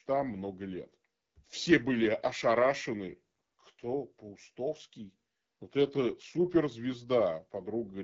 много лет». Все были ошарашены. Кто? Паустовский? Вот это суперзвезда, подруга